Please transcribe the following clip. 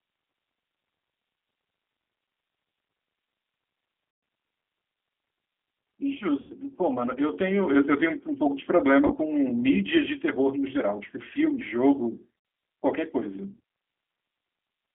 Injusto. Pô, mano, eu tenho, eu, eu tenho um pouco de problema com mídia de terror no geral. Tipo, filme, jogo, qualquer coisa.